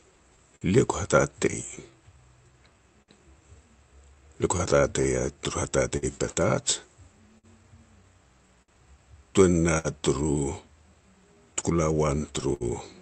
elia ku hatatei. Lia ku hatatei ia turu hatatei Petats, tuan na turu, tuku la wan turu